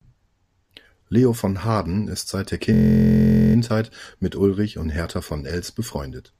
Leo von Harden ist seit der Kindheit mit Ulrich und Hertha von Eltz befreundet.